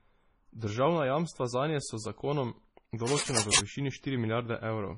Državna jamstva zanje so z zakonom določena v višini štiri milijarde evrov.